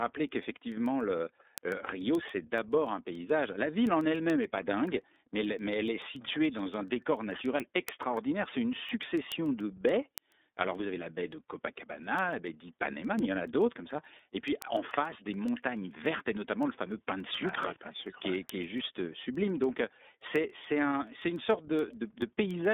rappelé qu'effectivement, le, euh, Rio, c'est d'abord un paysage. La ville en elle-même est pas dingue, mais, mais elle est située dans un décor naturel extraordinaire. C'est une succession de baies alors vous avez la baie de Copacabana, la baie d'Ipanema, mais mm. il y en a d'autres comme ça. Et puis en face, des montagnes vertes et notamment le fameux pain de bah sucre, qui, est, juste euh, sublime. Donc euh, c'est un, une sorte de, paysage